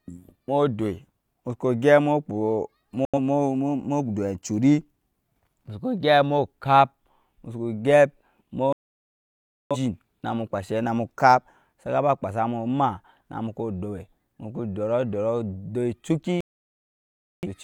dɔi musuku gɛp mu kpu mu doi achuri muku dɛp mu kap musuku gɛp mu enji namu kpashɛ namu kap saka ba kpasamu ma namuku do muku doro doro chukki hukki